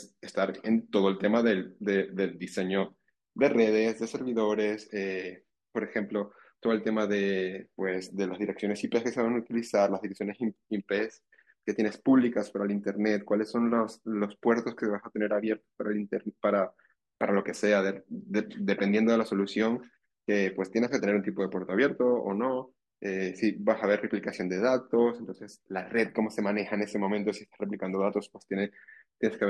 estar en todo el tema del, de- del diseño de redes, de servidores, eh, por ejemplo, todo el tema de, pues, de las direcciones IP que se van a utilizar, las direcciones im- IP que tienes públicas para el Internet, cuáles son los, los puertos que vas a tener abiertos para el Internet, para, para lo que sea, de- de- dependiendo de la solución, eh, pues tienes que tener un tipo de puerto abierto o no eh, si vas a ver replicación de datos, entonces la red, cómo se maneja en ese momento, si está replicando datos, pues tiene Tienes que